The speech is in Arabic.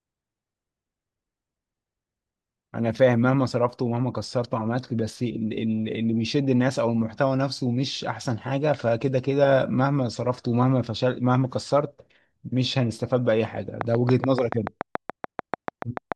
انا فاهم مهما صرفت ومهما كسرت وعملت بس ال- ال- اللي بيشد الناس او المحتوى نفسه مش احسن حاجه فكده كده مهما صرفت ومهما فشل مهما كسرت مش هنستفاد باي حاجه ده وجهه نظرك انت